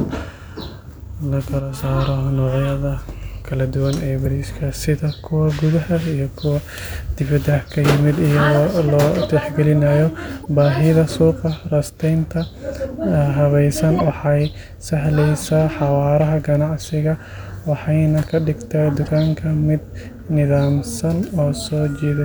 la kala saaro noocyada kala duwan ee bariiska sida kuwa gudaha iyo kuwa dibadda ka yimid iyadoo la tixgelinayo baahida suuqa rasteynta habaysan waxay sahlaysaa xawaaraha ganacsiga waxayna ka dhigtaa dukaanka mid nidaamsan oo soo jiidasho